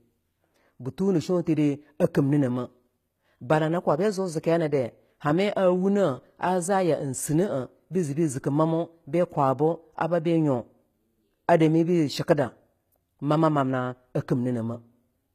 tuneh shotidi a kimninemeh bala na kwabya zu zikiyanidi hami a wune a zaya sineh bii ze bi ze bi ziki mamu bi kwabu a babe nyo a dami bi shikida mammamna a kimninemeh